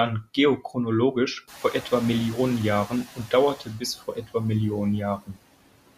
begann geochronologisch vor etwa Millionen Jahren und dauerte bis vor etwa Millionen Jahren.